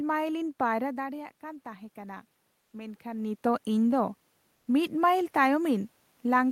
ᱢᱟᱭᱤᱞᱤᱧ ᱯᱟᱭᱨᱟ ᱫᱟᱲᱮᱭᱟᱜ ᱠᱟᱱ ᱛᱟᱦᱮᱠᱟᱱᱟ ᱢᱮᱱᱠᱷᱟᱱ ᱱᱤᱛᱚᱜ ᱤᱧ ᱫᱚ ᱑ ᱢᱟᱭᱤᱞ ᱛᱟᱭᱚᱢᱤᱧ ᱞᱟᱝᱜᱟᱜ